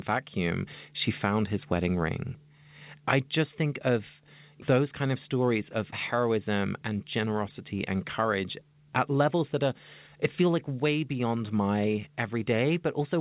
vacuum, she found his wedding ring. I just think of those kind of stories of heroism and generosity and courage at levels that are, it feel like way beyond my everyday, but also